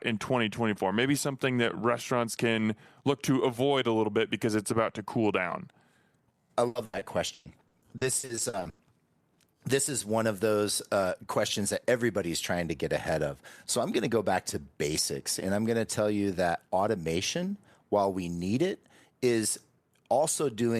in 2024. Maybe something that restaurants can look to avoid a little bit because it's about to cool down. I love that question. This is um, this is one of those uh, questions that everybody's trying to get ahead of. So I'm going to go back to basics, and I'm going to tell you that automation, while we need it, is also doing